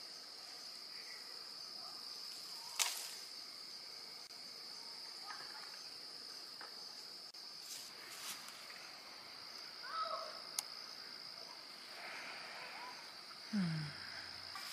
Hmm.